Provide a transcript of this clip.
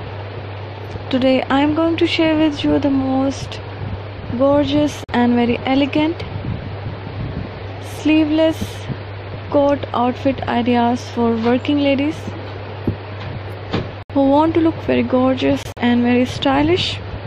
today i am going to share with you the most gorgeous and very elegant sleeveless coat outfit ideas for working ladies who want to look very gorgeous and very stylish